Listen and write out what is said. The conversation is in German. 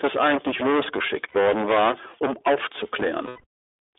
das eigentlich losgeschickt worden war, um aufzuklären.